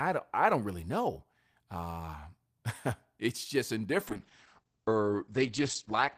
I don't, I don't really know. Uh, it's just indifferent, or they just lack